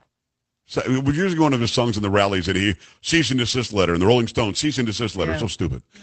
So, it was using one of his songs in the rallies that he cease and desist letter and the Rolling Stones cease and desist letter. Yeah. So stupid.